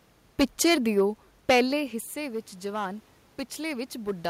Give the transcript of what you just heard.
Picture ਦਿਓ ਪਹਿਲੇ ਹਿੱਸੇ ਵਿਚ ਜਵਾਨ, ਪਿਛਲੇ ਵਿਚ ਬੁੱਢਾ.